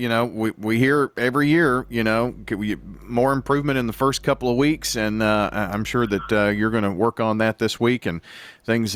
know, we, we hear every year, you know, more improvement in the first couple of weeks, and uh, I'm sure that uh, you're going to work on that this week, and things